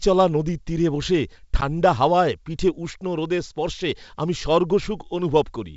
চলা নদীর তীরে বসে, ঠাণ্ডা হাওয়ায় পিঠে উষ্ণ রোদের স্পর্শে আমি স্বর্গসুখ অনুভব করি।